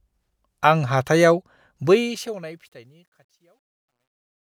आं हाथाइआव बै सेवनाय फिथाइनि खाथियाव थांनाय नङा।